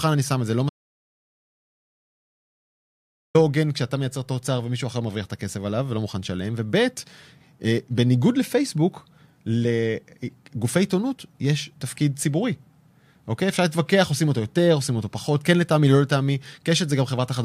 אני שם את זה, לא מסתיר הוגן כשאתה מייצר תוצר ומישהו אחר מרוויח את הכסף עליו ולא מוכן לשלם, וב', אה, בניגוד לפייסבוק, לגופי עיתונות יש תפקיד ציבורי. אוקיי? אפשר להתווכח, עושים אותו יותר, עושים אותו פחות, כן לטעמי, לא לטעמי. קשת זה גם חברת